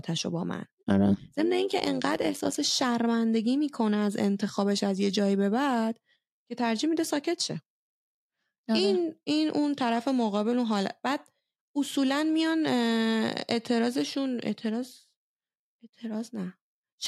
رابطش رو با من آره. ضمن اینکه انقدر احساس شرمندگی میکنه از انتخابش از یه جایی به بعد که ترجیح میده ساکت شه آره. این این اون طرف مقابل اون حالت بعد اصولا میان اعتراضشون اعتراض اعتراض نه